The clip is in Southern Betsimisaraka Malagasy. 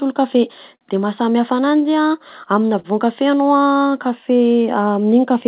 kafe; de mahasamy hafa ananjy a aminà voan-kafe anao a kafe amin'iny kafe